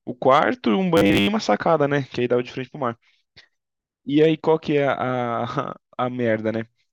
o quarto, um banheirinho e uma sacada, né? Que aí dava de frente pro mar. E aí, qual que é a, a, a merda, né?